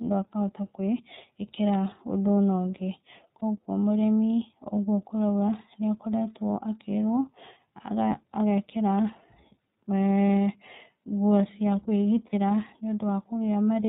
na akahota kwĩikĩra ũndũ na ũngĩ. Ũguo mũrĩmi o ũguo tũrauga, nĩakoretwo akĩrwo, aga agekĩra nguo cia kwĩgitĩra nĩũndũ wa kũgĩa